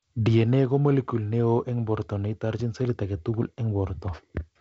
Dna ko molecule neoo eng' borto neitorchin selit age tugul eng' borto